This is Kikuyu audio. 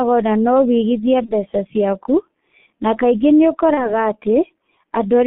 ona no wĩigithiĩ mbeca ciaku. Na kaingĩ nĩ ũkoraga atĩ, andũ